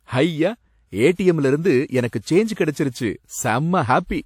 ஹய்யா! ஏடிஎம்ல இருந்து எனக்கு சேன்ஜ் கிடைச்சிருச்சு, செம்ம ஹாப்பி.